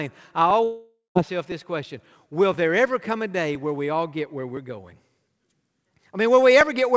I always myself this question Will there ever come a day where we all get where we're going? I mean, will we ever get where